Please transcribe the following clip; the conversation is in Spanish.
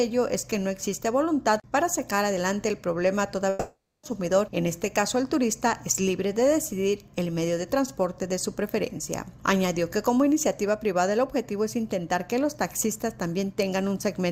ello es que no existe voluntad para sacar adelante el problema toda consumidor, en este caso el turista, es libre de decidir el medio de transporte de su preferencia. Añadió que como iniciativa privada el objetivo es intentar que los taxistas también tengan un segmento